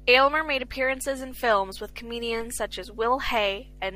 Aylmer made appearances in films with comedians such as Will Hay and